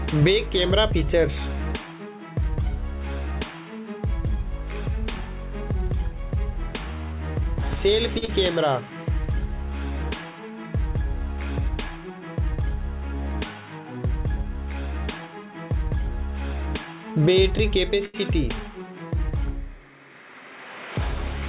back camera features selfie camera battery capacity